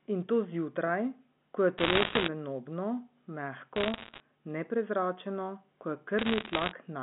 In to zjutraj, ko je telo še lenobno, mehko, neprezračeno, ko je krvni tlak